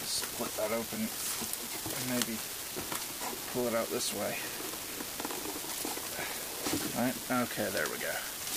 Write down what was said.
split that open maybe pull it out this way. Right? Okay, there we go.